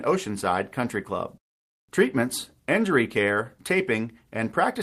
Oceanside Country Club. Treatments Injury care, taping, and practice